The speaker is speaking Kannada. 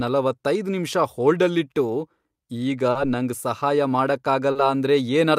ನಲವತ್ತೈದ್ ನಿಮ್ಷ ಹೋಲ್ಡಲ್ಲಿಟ್ಟು, ಈಗ ನಂಗ್ ಸಹಾಯ ಮಾಡಕ್ಕಾಗಲ್ಲ ಅಂದ್ರೆ ಏನರ್ಥ?!